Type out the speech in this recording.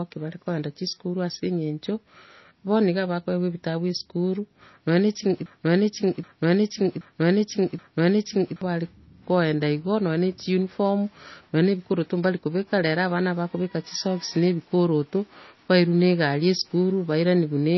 bare kogenda chisukuru ase eng'encho, bono iga bakoegwa ebitabu esukuru, nonya ne bare koenda igo nonya ne chiuniform nonya ne ebikoroto mbarekobeka, rero abana bakobeka chisocks na ebikoroto, bairwa ne egari esukuru bairaniwa na